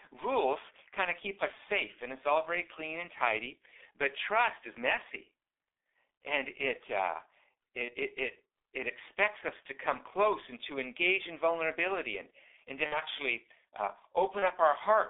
Rules kind of keep us safe and it's all very clean and tidy, but trust is messy. And it, uh, it, it, it, it expects us to come close and to engage in vulnerability and, and to actually uh, open up our heart